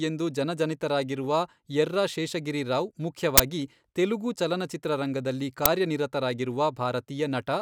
ಎಂದು ಜನಜನಿತರಾಗಿರುವ ಯೆರ್ರಾ ಶೇಷಗಿರಿ ರಾವ್ ಮುಖ್ಯವಾಗಿ ತೆಲುಗು ಚಲನಚಿತ್ರರಂಗದಲ್ಲಿ ಕಾರ್ಯನಿರತರಾಗಿರುವ ಭಾರತೀಯ ನಟ,